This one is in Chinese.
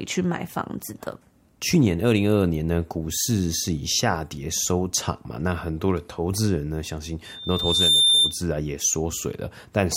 以去买房子的。去年二零二二年呢，股市是以下跌收场嘛？那很多的投资人呢，相信很多投资人的投资啊也缩水了。但